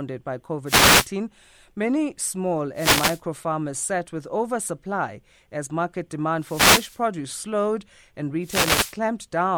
by COVID 19. Many small and micro farmers sat with oversupply as market demand for fresh produce slowed and retailers clamped down